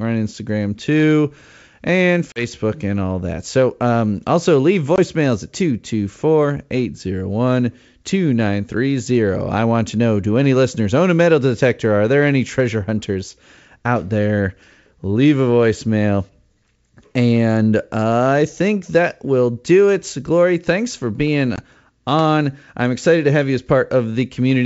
we're on Instagram too and Facebook and all that. So, um, also leave voicemails at 224 801 2930. I want to know do any listeners own a metal detector? Are there any treasure hunters out there? Leave a voicemail. And uh, I think that will do it. So, Glory, thanks for being on. I'm excited to have you as part of the community